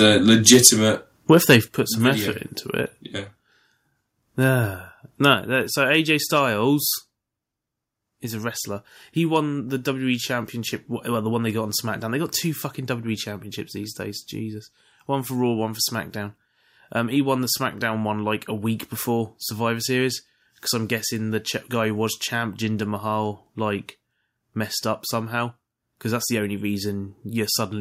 a legitimate. What if they've put some video. effort into it? Yeah. Uh, no, that, so AJ Styles is a wrestler. He won the WWE Championship. Well, the one they got on SmackDown. They got two fucking WWE Championships these days. Jesus, one for Raw, one for SmackDown. Um, he won the SmackDown one like a week before Survivor Series because I'm guessing the ch- guy who was champ, Jinder Mahal, like messed up somehow because that's the only reason you suddenly